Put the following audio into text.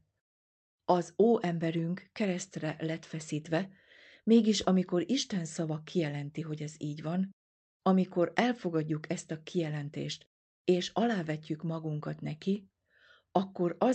Az emberünk keresztre lett feszítve, mégis amikor Isten szava kijelenti, hogy ez így van, amikor elfogadjuk ezt a kijelentést, és alávetjük magunkat neki, akkor